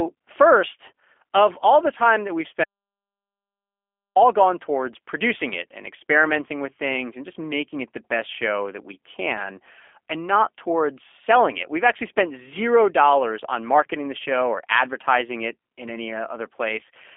first, of all the time that we've spent all gone towards producing it and experimenting with things and just making it the best show that we can and not towards selling it. We've actually spent zero dollars on marketing the show or advertising it in any uh, other place.